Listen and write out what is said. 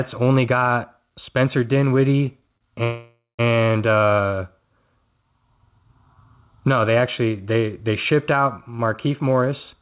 only got Spencer Dinwiddie and uh, no, they actually they they shipped out Markieff Morris